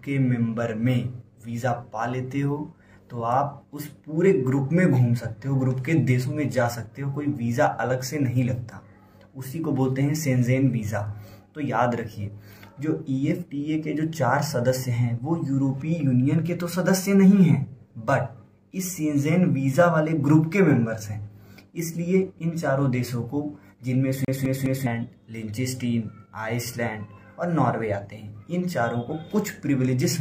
के मेंबर में वीज़ा पा लेते हो तो आप उस पूरे ग्रुप में घूम सकते हो ग्रुप के देशों में जा सकते हो कोई वीज़ा अलग से नहीं लगता उसी को बोलते हैं सेंजेन वीज़ा तो याद रखिए जो ई एफ टी ए के जो चार सदस्य हैं वो यूरोपीय यूनियन के तो सदस्य नहीं हैं बट इस सेंजेन वीज़ा वाले ग्रुप के मेंबर्स हैं इसलिए इन चारों देशों को जिनमें स्विट्ज़रलैंड लिंचस्टीन आइसलैंड और नॉर्वे आते हैं इन चारों को कुछ प्रिविलेजेस